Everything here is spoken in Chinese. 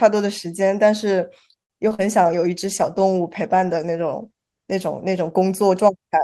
太多的时间，但是又很想有一只小动物陪伴的那种那种那种工作状态。